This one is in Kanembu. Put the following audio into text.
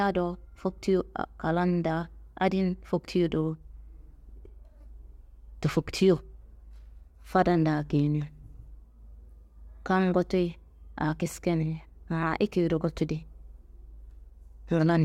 tea do, foktiyo klan daa adin foktiyo do, tofoktiyo fadanda geyenoyi. Kam gotuyi aa kiskeni ma ekeyiro gottu di ngilaniyi.